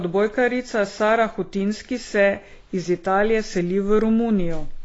odbojkarica Sara Hutinski se iz Italije seli v Romunijo.